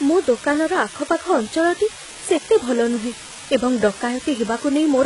ମୋ ଦୋକାନର ଆଖପାଖ ଅଞ୍ଚଳଟି ସେତେ ଭଲ ନୁହେଁ, ଏବଂ ଡକାୟତି ହେବାକୁ ନେଇ